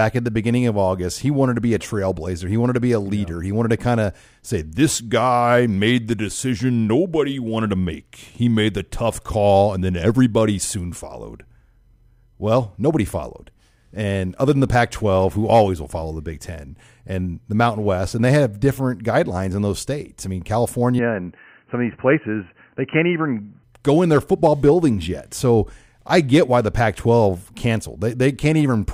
at the beginning of August, he wanted to be a trailblazer. He wanted to be a leader. He wanted to kind of say, This guy made the decision nobody wanted to make. He made the tough call, and then everybody soon followed. Well, nobody followed. And other than the Pac 12, who always will follow the Big Ten and the Mountain West, and they have different guidelines in those states. I mean, California and some of these places, they can't even go in their football buildings yet. So I get why the Pac 12 canceled. They, they can't even